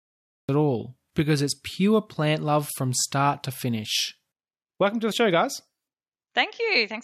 at all, because it's pure plant love from start to finish. Welcome to the show, guys. Thank you. Thanks